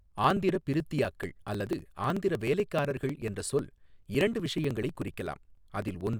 ஆந்திரபிரித்தியாக்கள் அல்லது ஆந்திர வேலைக்காரர்கள் என்ற சொல் இரண்டு விஷயங்களைக் குறிக்கலாம், அதில் ஒன்று